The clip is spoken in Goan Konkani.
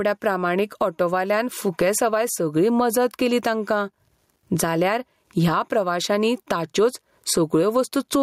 प्रामाणीक ऑटोवाल्यान फुकेसवाय सगळी मजत केली तांकां, जाल्यार ह्या प्रवाशांनी ताच्योच सगळ्यो वस्तू